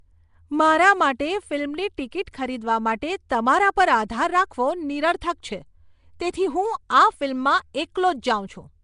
મારા માટે ફિલ્મની ટિકિટ ખરીદવા માટે તમારા પર આધાર રાખવો નિરર્થક છે, તેથી હું આ ફિલ્મમાં એકલો જ જાઉં છું.